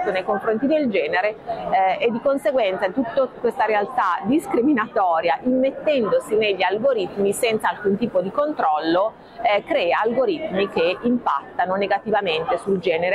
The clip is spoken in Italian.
nei confronti del genere eh, e di conseguenza tutta questa realtà discriminatoria immettendosi negli algoritmi senza alcun tipo di controllo eh, crea algoritmi che impattano negativamente sul genere.